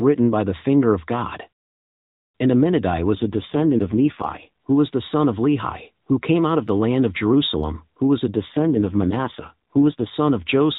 written by the finger of God. And Aminadi was a descendant of Nephi, who was the son of Lehi, who came out of the land of Jerusalem, who was a descendant of Manasseh, who was the son of Joseph,